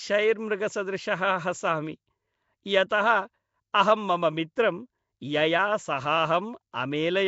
Cheshire मृगसदृशः हसामि, यतः अहं मम मित्रं, यया सहाहं अमेलयम्,